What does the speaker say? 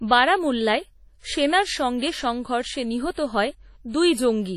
বারামুল্লায়, সেনার সঙ্গে সংঘর্ষে নিহত হয় দুই জঙ্গি